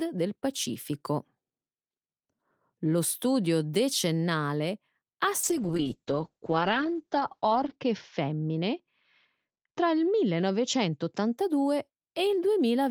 del Pacifico. Lo studio decennale ha seguito 40 orche femmine tra il 1982 e il